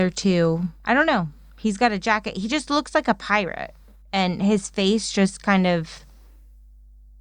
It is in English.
two. I don't know. He's got a jacket. He just looks like a pirate, and his face just kind of.